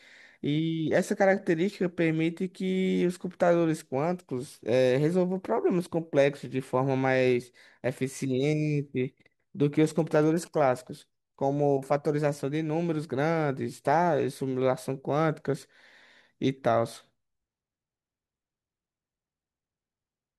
E essa característica permite que os computadores quânticos é, resolvam problemas complexos de forma mais eficiente do que os computadores clássicos, como fatorização de números grandes, tá? E Simulação quânticas e tal.